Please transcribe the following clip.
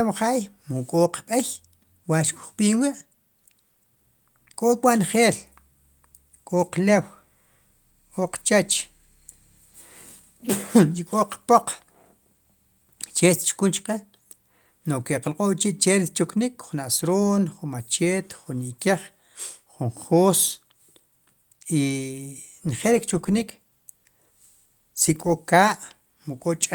ya'n wu jaay mu k'o qb'eey wa'xkuj b'iin wi' k'k'wa' njeel k'qlew k'o qchooch, chee'tchkun chqe, no'j ki'qlq' k'chi' che ri tchuknik, jun asroon jun macheet, jun ikeej, jun joos, i njeel ri kchuknik, si k'o kaa' mu k'o